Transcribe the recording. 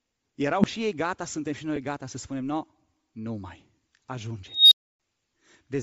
erau și ei gata, suntem și noi gata să spunem, no, nu mai, ajunge.